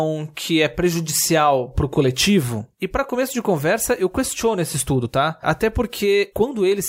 que é prejudicial para o coletivo? E para começo de conversa, eu questiono esse estudo, tá? Até porque quando ele